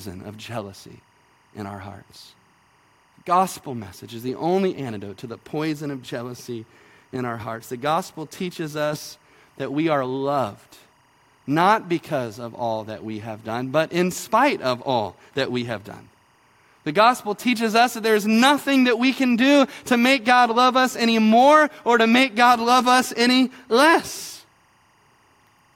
of jealousy in our hearts. The gospel message is the only antidote to the poison of jealousy in our hearts. The gospel teaches us that we are loved not because of all that we have done, but in spite of all that we have done. The gospel teaches us that there's nothing that we can do to make God love us any more or to make God love us any less.